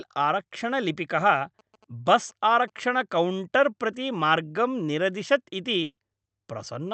रैल्आरक्षणलिपिकः बस्आरक्षणकौण्टर् प्रति मार्गं निरदिशत् इति प्रसन्नः